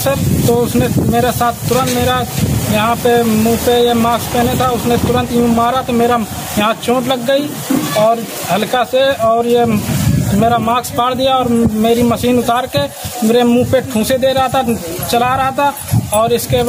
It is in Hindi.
सर तो उसने मेरे साथ तुरंत मेरा यहाँ पे मुंह पे ये मास्क पहने था उसने तुरंत यूँ मारा तो मेरा यहाँ चोट लग गई और हल्का से और ये मेरा मास्क पाड़ दिया और मेरी मशीन उतार के मेरे मुंह पे ठूसे दे रहा था चला रहा था और इसके